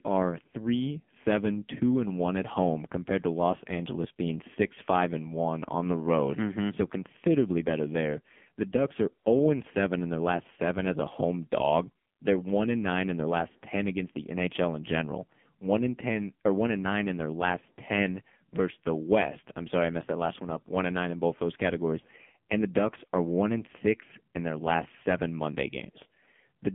are three, seven, two, and one at home compared to Los Angeles being six, five, and one on the road. Mm-hmm. So considerably better there. The Ducks are 0 and seven in their last seven as a home dog. They're one and nine in their last ten against the NHL in general. One and ten or one and nine in their last ten versus the West. I'm sorry, I messed that last one up. One and nine in both those categories. And the Ducks are one and six in their last seven Monday games. The